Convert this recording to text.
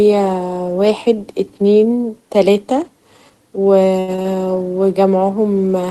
واحد ، اتنين ، تلاته ، و جمعهم